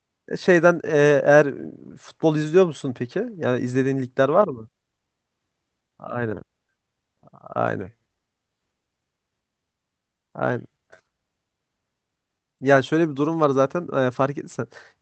şeyden e, eğer futbol izliyor musun peki? Yani izlediğin ligler var mı? Aynen. Aynen. Aynen. Ya şöyle bir durum var zaten e, fark ettiysen.